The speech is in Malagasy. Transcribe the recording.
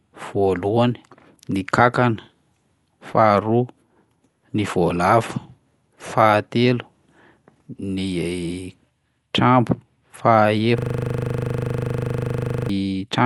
voalohany ny kankana, faharoa ny voalavo, fahatelo ny trambo, fahaefatra